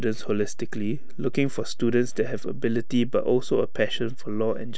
students holistically looking for students that have ability but also A passion for law and